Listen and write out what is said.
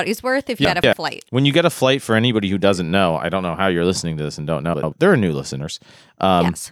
money's worth if yeah, you get a flight. When you get a flight, for anybody who doesn't know, I don't know how you're listening to this and don't know, but there are new listeners. Um, yes.